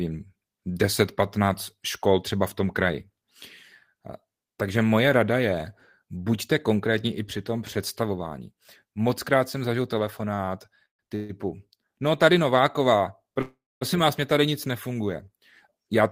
nevím, 10-15 škol třeba v tom kraji. Takže moje rada je, buďte konkrétní i při tom představování. Mockrát jsem zažil telefonát typu, no tady Nováková, prosím vás, mě tady nic nefunguje. Já